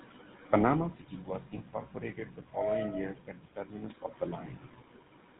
Panama City was incorporated the following year at the terminus of the line.